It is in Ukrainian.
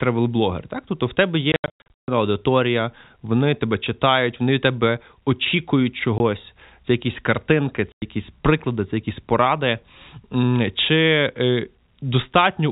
тревел-блогер, так? Тобто в тебе є певна аудиторія, вони тебе читають, вони тебе очікують чогось. Це якісь картинки, це якісь приклади, це якісь поради. Чи е, достатньо